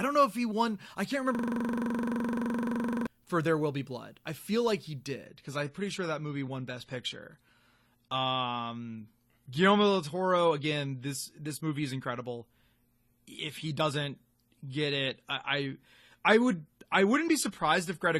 don't know if he won. I can't remember for There Will Be Blood. I feel like he did because I'm pretty sure that movie won Best Picture. Um, Guillermo del Toro again. This this movie is incredible. If he doesn't get it, I, I, I would I wouldn't be surprised if Greta